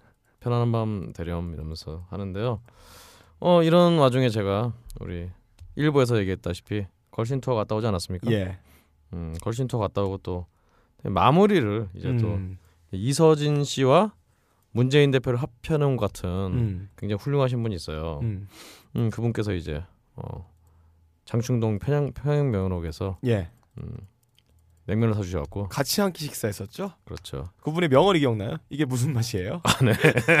편안한 밤 되렴 이러면서 하는데요. 어 이런 와중에 제가 우리 일부에서 얘기했다시피 걸신 투어 갔다 오지 않았습니까? 예. 음, 걸신 투어 갔다 오고 또 마무리를 이제 음. 또 이서진 씨와 문재인 대표를 합편음 같은 음. 굉장히 훌륭하신 분이 있어요. 음. 음, 그분께서 이제 어, 장충동 평양 평양 명록에서 예. 음, 냉면을 사주셨고 같이 한 끼 식사했었죠. 그렇죠. 그분의 명언이 기억나요? 이게 무슨 맛이에요? 아, 네.